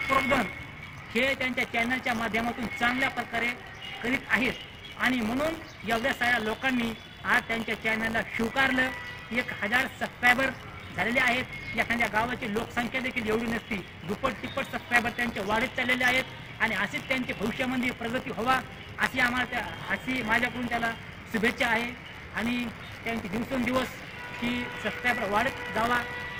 प्रबोधन हे त्यांच्या चॅनलच्या माध्यमातून चांगल्या प्रकारे करीत आहेत आणि म्हणून एवढ्या साऱ्या लोकांनी आज त्यांच्या चॅनलला स्वीकारलं एक हजार सबस्क्रायबर झालेले आहेत एखाद्या गावाची लोकसंख्या देखील एवढी नसती दुप्पट तिप्पट सबस्क्रायबर त्यांचे वाढत चाललेले आहेत आणि अशीच त्यांचे भविष्यामध्ये प्रगती व्हावा अशी आम्हाला त्या अशी माझ्याकडून त्याला शुभेच्छा आहे आणि त्यांची दिवसेंदिवस की सबस्क्रायबर वाढत जावा